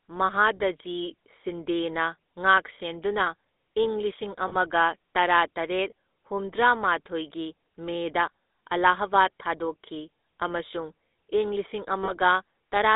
ꯃꯍꯥꯗꯖꯤ ꯁꯤꯟꯗꯦꯅ ꯉꯥꯛ ꯁꯦꯟꯗꯨꯅ ꯏꯪ ꯂꯤꯁꯤꯡ ꯑꯃꯒ ꯇꯔꯥꯇꯔꯦꯠ ꯍꯨꯝꯗ꯭ꯔꯥ ꯃꯥꯊꯣꯢꯒꯤ ꯃꯦꯗ ꯑꯂꯥꯍꯕꯥꯗ ꯊꯥꯗꯣꯛꯈꯤ ꯑꯃꯁꯨꯡ ꯏꯪ ꯂꯤꯁꯤꯡ ꯑꯃꯒ